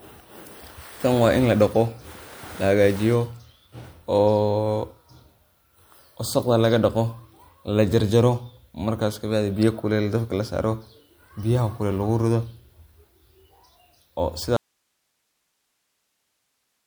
tan waa in la dhaqo, la hagajiyoo oo wasaqda laga dhaqo, lajarjaro markas kabacdi biya kulel dabka lasaaro, biyaha kulel lugu rido oo sidas